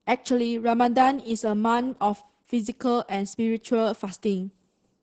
actually Ramadan is a month of physical and spiritual fasting